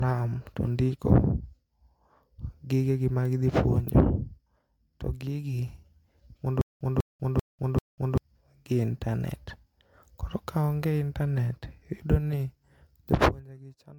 kalam tondiko gigegi magidhi puonjo. To gigi mondo timgi e intanet. Koro kaonge intanet iyudoni jopuongeji